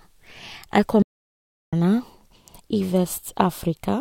Jeg kommer Ghana i Vest-Afrika.